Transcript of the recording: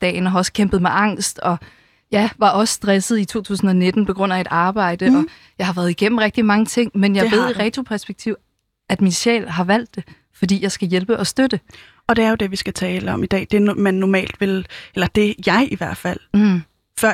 dagen, og har også kæmpet med angst, og ja, var også stresset i 2019 på grund af et arbejde, mm. og jeg har været igennem rigtig mange ting, men jeg det ved i retroperspektiv, at min sjæl har valgt det, fordi jeg skal hjælpe og støtte. Og det er jo det, vi skal tale om i dag. Det man normalt vil, eller det jeg i hvert fald, mm. før